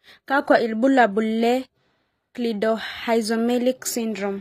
kakwa ibulabul ie Cleidorhizomelic syndrome.